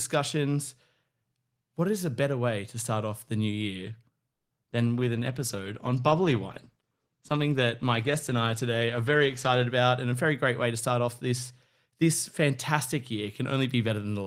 Discussions. What is a better way to start off the new year than with an episode on bubbly wine? Something that my guest and I today are very excited about, and a very great way to start off this, this fantastic year can only be better than the